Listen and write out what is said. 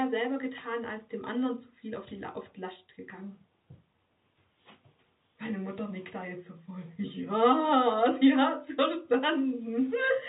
selber getan, als dem anderen zu viel auf die, Last gegangen. Meine Mutter nickt da jetzt so voll. Ja, sie hat es verstanden.